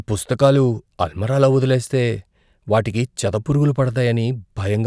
పుస్తకాలు అల్మారాలో వదిలేస్తే, వాటికి చెదపురుగులు పడతాయని భయంగా